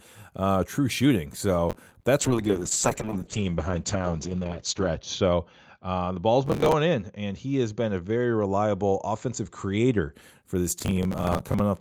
true shooting. So that's really good. It's second on the team behind Towns in that stretch. So uh, the ball's been going in, and he has been a very reliable offensive creator for this team uh, coming off